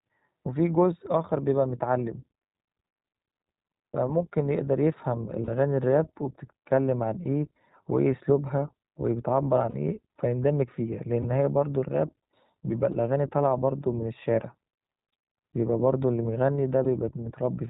وفي جزء آخر بيبقى متعلم فممكن يقدر يفهم الأغاني الراب وبتتكلم عن إيه وإيه أسلوبها وبتعبر عن إيه فيندمج فيها لأن هي برضو الراب بيبقى الأغاني طالعة برضو من الشارع بيبقى برضو اللي بيغني ده بيبقى متربي في